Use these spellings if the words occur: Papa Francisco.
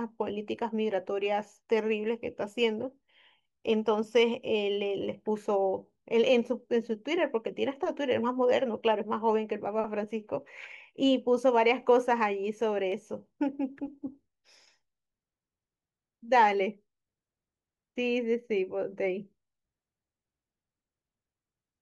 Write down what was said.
políticas migratorias terribles que está haciendo. Entonces él, él les puso él, en su, en su Twitter, porque tiene hasta Twitter, es más moderno, claro, es más joven que el Papa Francisco, y puso varias cosas allí sobre eso. Dale, sí, sí, sí, ponte ahí.